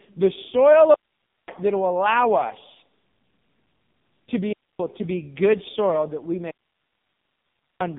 the soil that will allow us to be to be good soil that we may